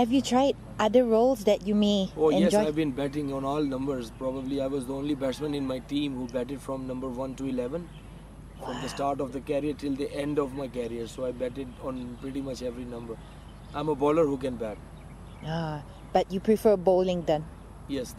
Have you tried other roles that you may Oh enjoy? yes, I've been batting on all numbers. Probably I was the only batsman in my team who batted from number 1 to 11 from the start of the career till the end of my career. So I batted on pretty much every number. I'm a bowler who can bat. Ah, but you prefer bowling then? yes,